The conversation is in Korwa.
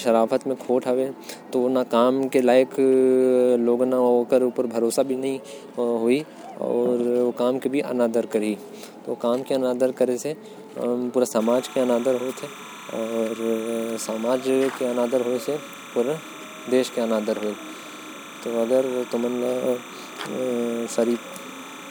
भी इज्जत मिलेल।